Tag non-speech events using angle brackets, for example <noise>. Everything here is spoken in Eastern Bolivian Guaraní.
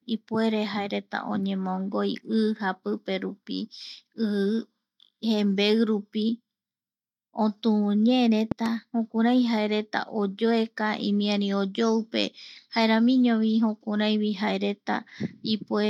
ipuere jaereta oñemongoi i japiperupi i <noise> jembeirupi otuvuñeereta jokuarai jaereta oyoeka imiari <noise> oyoupe jaeramiñovi <noise> jokuraivi jaereta ipuere